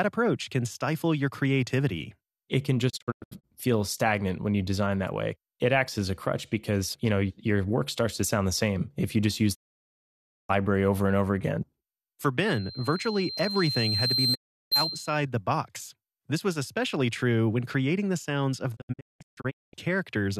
approach can stifle your creativity. It can just sort of feel stagnant when you design that way. It acts as a crutch because, you know, your work starts to sound the same if you just use library over and over again. For Ben, virtually everything had to be outside the box. This was especially true when creating the sounds of the many strange characters